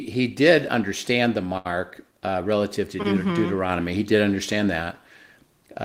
he did understand the mark uh, relative to mm-hmm. Deuteronomy. He did understand that.